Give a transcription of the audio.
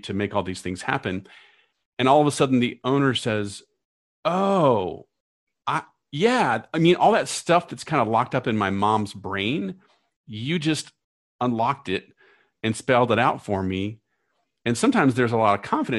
to make all these things happen. And all of a sudden, the owner says, Oh, I, yeah, I mean, all that stuff that's kind of locked up in my mom's brain, you just unlocked it and spelled it out for me and sometimes there's a lot of confidence